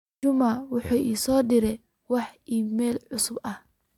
juma wuxuu ii soo diray wax iimayl cusub ah